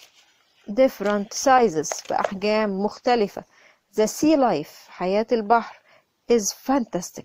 different sizes بأحجام مختلفة The sea life حياة البحر is fantastic